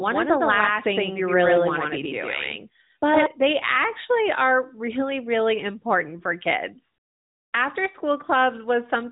one of the last things you really want to be doing, but they actually are really, really important for kids. After school clubs was